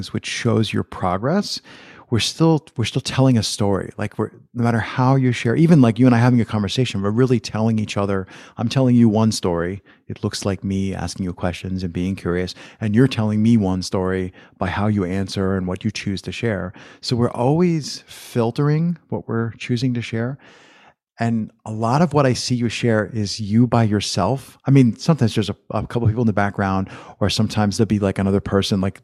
which shows your progress we're still we're still telling a story like we're no matter how you share even like you and i having a conversation we're really telling each other i'm telling you one story it looks like me asking you questions and being curious and you're telling me one story by how you answer and what you choose to share so we're always filtering what we're choosing to share and a lot of what I see you share is you by yourself. I mean, sometimes there's a, a couple people in the background, or sometimes there'll be like another person, like